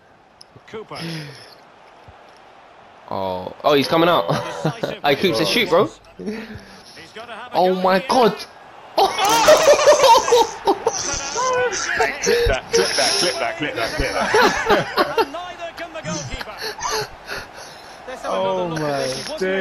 Cooper. Oh, oh, he's coming out. I keep to shoot, bro. Oh my god. clip that, clip that, clip that, clip that, clip that. oh my